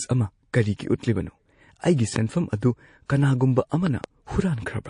ꯑꯃ ꯀꯔꯤꯒꯤ ꯎꯠꯂꯤꯕꯅꯣ? ꯑꯩꯒꯤ ꯁꯦꯟꯐꯝ ꯑꯗꯨ ꯀꯅꯥꯒꯨꯝꯕ ꯑꯃꯅ ꯍꯨꯔꯥꯟꯈ꯭ꯔꯕꯥ